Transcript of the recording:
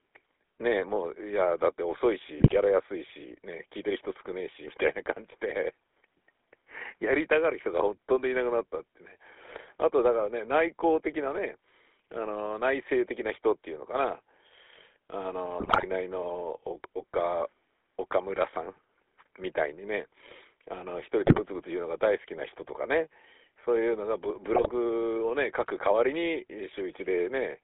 ねえ、もう、いや、だって遅いし、ギャラ安いし、ね、聞いてる人少ねえし、みたいな感じで やりたがる人がほとんどいなくなったってね。あと、だからね、内向的なね、あの、内政的な人っていうのかな。あの、ナイナイの岡、岡村さんみたいにね、あの、一人でブツブツ言うのが大好きな人とかね、そういうのがブログをね、書く代わりに、週一でね、